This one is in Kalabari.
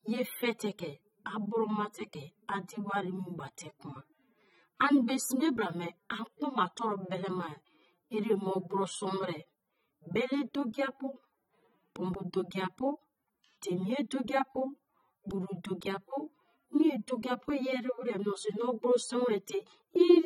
ye fe te ke abroma te ke a di wari mu ba te k'ma ani be sme bra me an kpo ma toru belema, ereba ogbro suwei bele dokiapu, pumbu dokiapu, temye dokiapu, buru dokiapu, me dokiapu i ere wei minso ogbro sun wei te